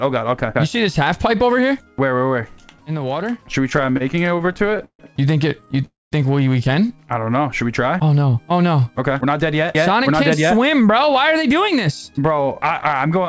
oh god, okay. You see this half pipe over here? Where, where, where? In the water? Should we try making it over to it? You think it? You think we we can? I don't know. Should we try? Oh no! Oh no! Okay, we're not dead yet. yet. Sonic can't swim, bro. Why are they doing this? Bro, I, I am going.